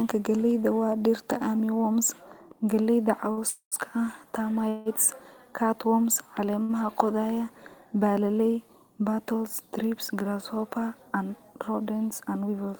galleydu waa, Dhirta Armyworm, Armyworm, galleyda cawska ah, Termites, Cutworms, Caleemaha qodaya, Baalallay, Beetles, Thrips, Grasshopper, Rodents & Weevils."